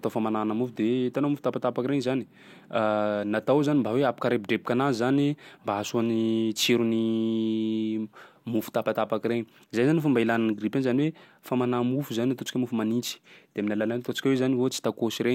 atao famanana mofo. De hitanao mofo tapatapaky regny zany natao zany mba hoe hampikarepodrepoka anazy zany mba hahasoa ny tsiron'ny mofo tapatapaky regny. Zay zany fomba ilàna ny grille-pain zany hoe famanà mofo zany ataontsika hoe mofo manintsy.de amin'ny alalany ataontsika hoe zany ohatsy tacos